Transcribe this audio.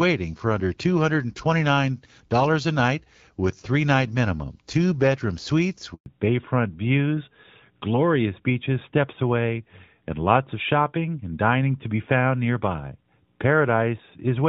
waiting for under $229 a night with three night minimum, two bedroom suites with bayfront views, glorious beaches steps away, and lots of shopping and dining to be found nearby. Paradise is